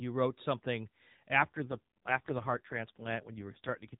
You wrote something after the after the heart transplant when you were starting to get